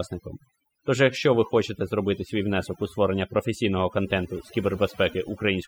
учасником. Тож, якщо ви хочете зробити свій внесок у створення професійного контенту з кібербезпеки українською